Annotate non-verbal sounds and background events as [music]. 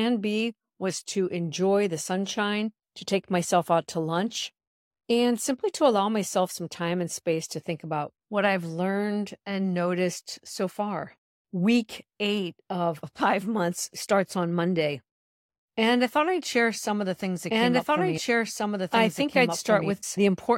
B was to enjoy the sunshine, to take myself out to lunch, and simply to allow myself some time and space to think about what I've learned and noticed so far. Week eight of [laughs] five months starts on Monday. And I thought I'd share some of the things that came up for me I think I'd start with the importance